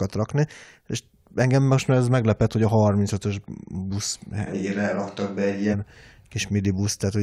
rakni, és engem most már ez meglepett, hogy a 35-ös busz helyére raktak be egy ilyen kis midi busz, tehát